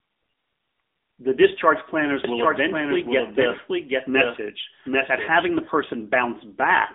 The discharge planners will eventually get the message that having the person bounce back